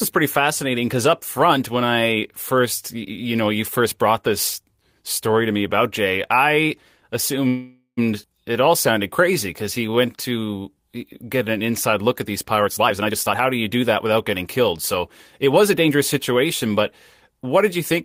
was pretty fascinating because up front, when I first, you know, you first brought this story to me about Jay, I assumed it all sounded crazy because he went to get an inside look at these pirates' lives. And I just thought, how do you do that without getting killed? So it was a dangerous situation, but what did you think